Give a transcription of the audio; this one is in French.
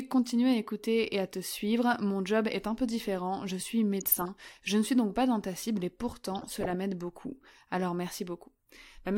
continuer à écouter et à te suivre. Mon job est un peu différent. Je suis médecin. Je ne suis donc pas dans ta cible et pourtant cela m'aide beaucoup. Alors merci beaucoup. Bah,